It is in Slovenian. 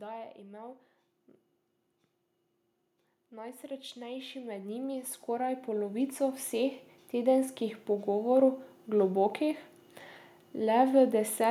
da je imel najsrečnejši med njimi skoraj polovico vseh tedenskih pogovorov globokih, le v desetih